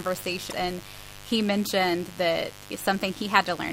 conversations. And he mentioned that something he had to learn